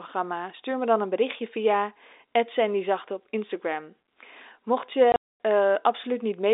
programma, stuur me dan een berichtje via @sandyzachte op Instagram. Mocht je eh, absoluut niet mee